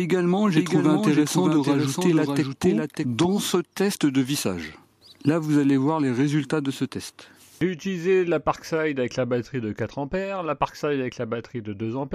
Également, j'ai trouvé intéressant de rajouter la TechPo dans ce test de vissage. Là, vous allez voir les résultats de ce test. J'ai utilisé la Parkside avec la batterie de 4 A, la Parkside avec la batterie de 2 A